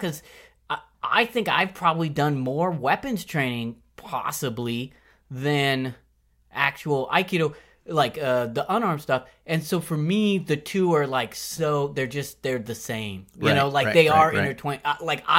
cuz I, I think I've probably done more weapons training possibly than actual Aikido like uh the unarmed stuff and so for me the two are like so they're just they're the same you right, know like right, they right, are intertwined I, like i